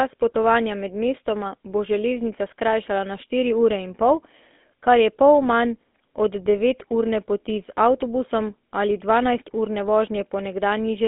Čas potovanja med mestoma bo železnica skrajšala na štiri ure in pol, kar je pol manj od deveturne poti z avtobusom ali dvanajsturne vožnje po nekdanji